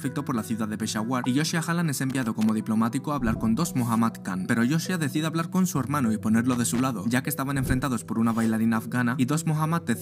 conflicto por la ciudad de Peshawar y Josiah Harlan es enviado como diplomático a hablar con dos Muhammad Khan, pero Josiah decide hablar con su hermano y ponerlo de su lado, ya que estaban enfrentados por una bailarina afgana y dos Muhammad decide